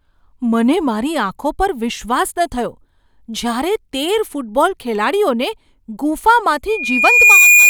મને મારી આંખો પર વિશ્વાસ ન થયો જ્યારે તેર ફૂટબોલ ખેલાડીઓને ગુફામાંથી જીવંત બહાર